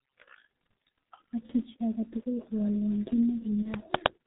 Omoche chi agetugul kowolwon kit nekiyaak